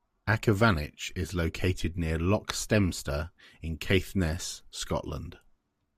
Achavanich is located near Loch Stemster in Caithness, Scotland.